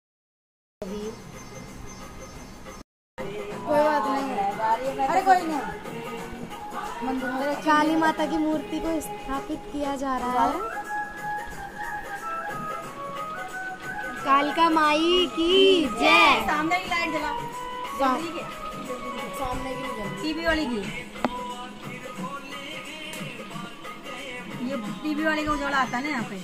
सभी अरे तो कोई नहीं काली माता की मूर्ति को स्थापित किया जा रहा है कालिका माई की जय सामने की लाइट जला सामने की टीवी वाली की ये टीवी वाले का उजाला आता है ना यहाँ पे